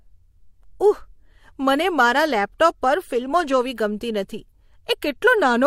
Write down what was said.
ઉહ, મને મારા લેપટોપ પર ફિલ્મો જોવી ગમતી નથી. એ કેટલો નાનો